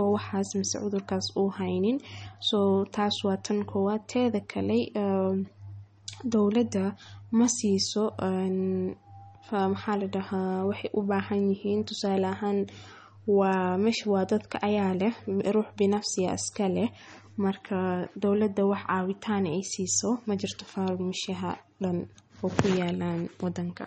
keenta inay dadku helaan